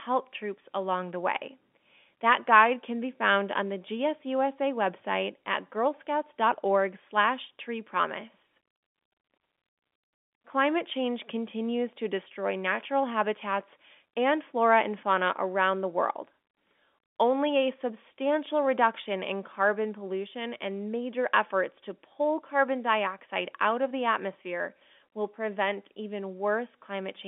help troops along the way. That guide can be found on the GSUSA website at girlscouts.org slash tree promise. Climate change continues to destroy natural habitats and flora and fauna around the world. Only a substantial reduction in carbon pollution and major efforts to pull carbon dioxide out of the atmosphere will prevent even worse climate